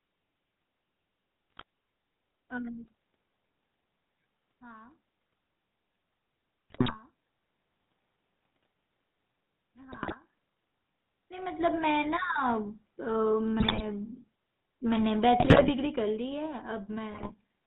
अम, हाँ हाँ हाँ नहीं मतलब मैं ना अ, मैं मैंने बैचलर डिग्री कर ली है अब मैं